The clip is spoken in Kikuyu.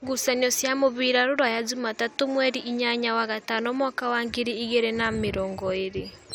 Ngucanio cia mũbira Ruraya Jumatatũ mweri inyanya wa gatano mwaka wa ngiri igĩrĩ na namĩrongoĩrĩ: